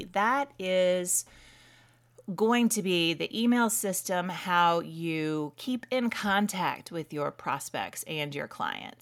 that is going to be the email system how you keep in contact with your prospects and your clients.